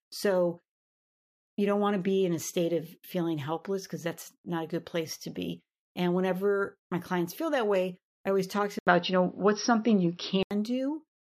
So you don't want to be in a state of feeling helpless because that's not a good place to be. And whenever my clients feel that way, I always talk to them about, you know, what's something you can do